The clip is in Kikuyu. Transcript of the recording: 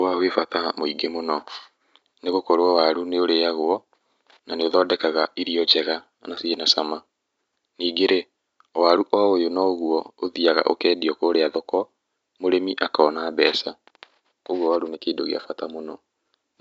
wĩ bata mũingĩ mũno. Nĩgokorwo waru nĩũriagwo, na nĩũthondekaga irio njega, na ciĩ na cama. Ningĩ-rĩ, o waru o uyũ noguo ũthiaga ũkendio kũrĩa thoko, mũrĩmi akona mbeca. Koguo waru nĩ kĩndũ gĩa bata mũno.